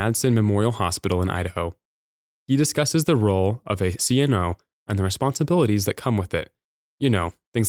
Madison Memorial Hospital in Idaho he discusses the role of a CNO and the responsibilities that come with it. You know, things